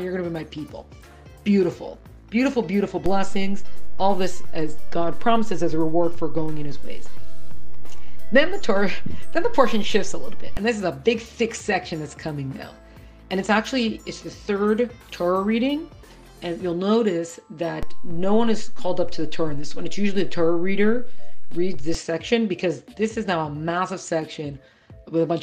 you're going to be my people. Beautiful, beautiful, beautiful blessings. All this as God promises as a reward for going in His ways. Then the tour, then the portion shifts a little bit, and this is a big, thick section that's coming now, and it's actually it's the third Torah reading, and you'll notice that no one is called up to the Torah in this one. It's usually the Torah reader reads this section because this is now a massive section with a bunch